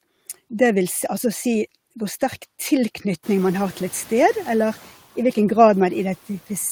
Det vil s altså si hvor sterk tilknytning man har til et sted, eller i hvilken grad man identifiserer